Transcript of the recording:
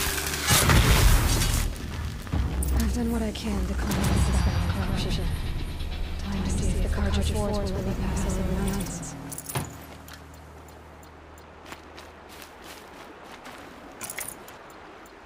forest will let me pass over the mountains.